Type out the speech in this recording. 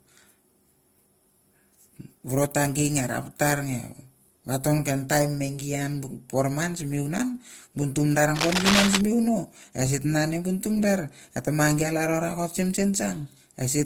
Vorota gi nge ra patar nge vaton ken taim me gi ian bu poroman simi vunan bu ntu madar nokot gi mon simi vono, ese ta nane bu ntu madar e tama gi a lalro rakot sim tsantsang ese